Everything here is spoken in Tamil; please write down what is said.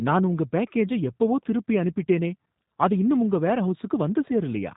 நான் உங்க பேக்கேஜ எப்பவோ திருப்பி அனுப்பிட்டேனே, அது இன்னும் உங்க வேர்ஹவுஸுக்கு வந்து சேரலயா?